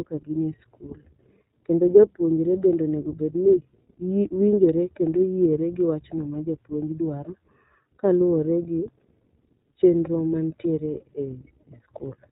ka gin e skul. Kendo japuonjre bende onegobedni winjore kendo yiere gi wachno ma japuonj dwaro, ka luwore gi chenro mantiere ei skul.